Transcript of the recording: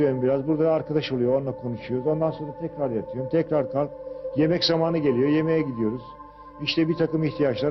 biraz. Burada arkadaş oluyor. Onunla konuşuyoruz. Ondan sonra tekrar yatıyorum. Tekrar kalk. Yemek zamanı geliyor. Yemeğe gidiyoruz. İşte bir takım ihtiyaçlar.